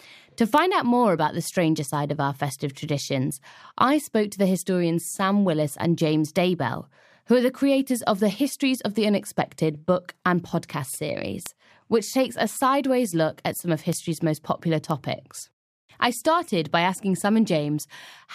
To find out more about the stranger side of our festive traditions, I spoke to the historians Sam Willis and James Daybell, who are the creators of the Histories of the Unexpected book and podcast series, which takes a sideways look at some of history's most popular topics. I started by asking Sam and James